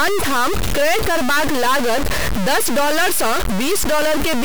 आनठाम, क्रय करबाक लागत दस डॉलरसँ बीस डॉलर के